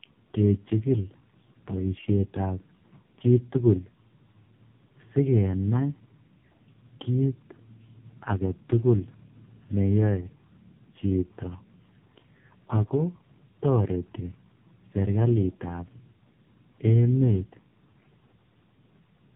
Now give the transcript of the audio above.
kechikil boishetab chitugul sikenai kiit agetugul neyoei chito ako toreti serikalitab emet